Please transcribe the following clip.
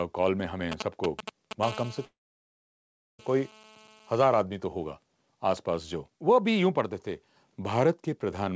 call में हमें सबको वहाँ कम से कोई हज़ार आदमी तो होगा आसपास जो वो भी यूं पढ़ते थे भारत के प्रधानमंत्री